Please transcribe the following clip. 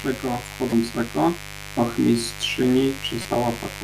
go wchodzącego, ochmistrzyni przestała